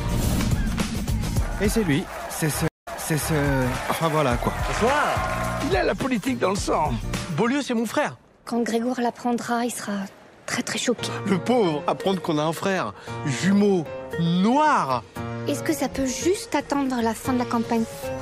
Et c'est lui. C'est ce. Enfin voilà quoi. Bonsoir Il a la politique dans le sang. Beaulieu, c'est mon frère. Quand Grégoire l'apprendra, il sera très très choqué. Le pauvre, apprendre qu'on a un frère jumeau noir Est-ce que ça peut juste attendre la fin de la campagne